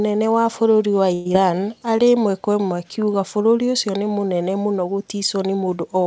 munene wa bũrũri wa Iran arĩ ĩmwe kwa ĩmwe akiuga bũrũri ũcio ni mũnene mũno gũticwo nĩ mũndũ